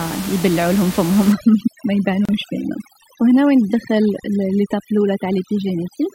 يبلعوا لهم فمهم ما يبانوش فينا وهنا وين تدخل لي الاولى تاع جينيتيك